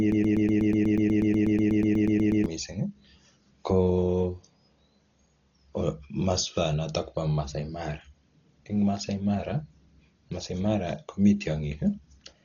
missing, ko masta notok po Maasai Mara. Eng Maasai Mara, komii tiongik